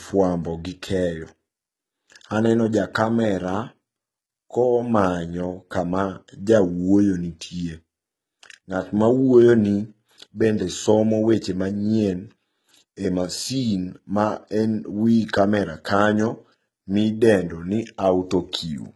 fuambo gi keyo. Aneno jacamera komanyo kama jawuoyo nitie. Ng'at mawuoyoni bende somo weche manyien e masin maen wi camera kanyo midendoni auto que.